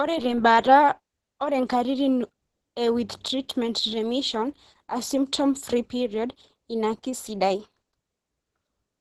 Ore tembaata, ore inkatitin e With treatment, remission (a symptom free period) ina kisidai.